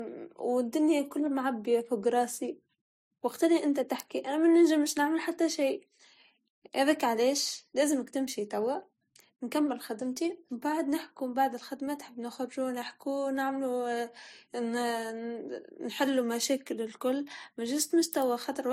،أو ما أبغيه يحاكيني لا بحاكيه بهدوء إنه ترانا بالدوام الحين ،ما فينا نمزح وما فينا ن- نلعب بس نخلص فينا نخرج نسولف نروح أي محل كافيه ولا شي، لكن الحين هذا